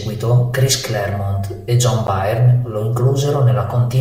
seguito Chris Claremont e John Byrne lo inclusero nella continuity